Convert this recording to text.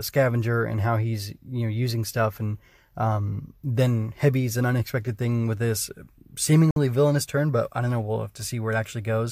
scavenger and how he's you know using stuff and um, then Hebe's an unexpected thing with this seemingly villainous turn, but I don't know. We'll have to see where it actually goes.